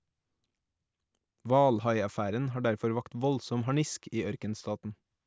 Hvalhaiaffæren har derfor vakt voldsom harnisk i ørkenstaten.